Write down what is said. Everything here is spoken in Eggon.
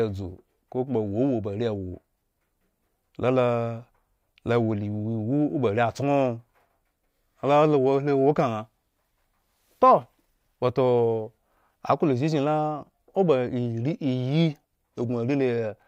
awo, lalowa laiwuwu oba are tsoŋ? La lowo kaŋha, toh wato aklo zhuzhin la owo ba iyli iyi egŋ